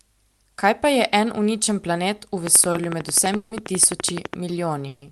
Kaj pa je en uničen planet v vesolju med vsemi tisoči, milijoni?